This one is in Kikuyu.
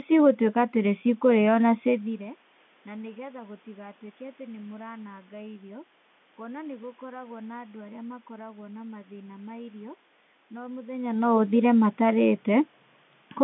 cigũtuĩka atĩ nĩ cikũrĩo na cithĩre, na nĩgetha gũtigatuĩke atĩ nĩ mũrananga irio. Kuona nĩ gũkoragwo na andũ arĩa makoragwo na mathĩna ma irio, no mũthenya no ũthire matarĩte.